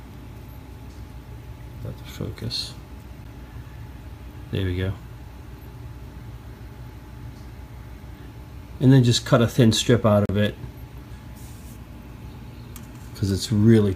That's focus. There we go. and then just cut a thin strip out of it because it's really